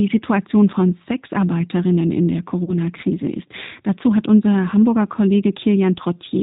Situation von Sexarbeiterinnen in der Corona-Krise ist. Dazu hat unser Hamburger Kollege Kilian Trottier